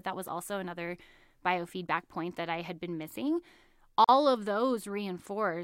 that was also another biofeedback point that I had been missing. All of those reinforced